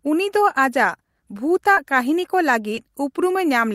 ᱩᱱᱤ ᱫᱚ ᱟᱡᱟᱜ ᱵᱷᱩᱛᱼᱟᱜ ᱠᱟᱹᱦᱤᱱᱤ ᱠᱚ ᱞᱟᱹᱜᱤᱫ ᱩᱯᱨᱩᱢᱮ ᱧᱟᱢ